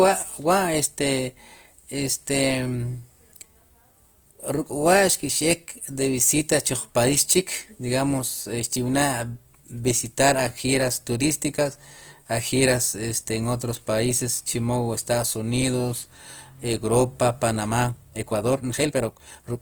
wa', wa' este ruk'wa' xkix eek de visita chu jun país chuk digamos xti'b'na' visitar hay que ir asturistikas hay ke ir a jiras en otros paises chermo wu estados unidos, europa panamá, ecuador njel pero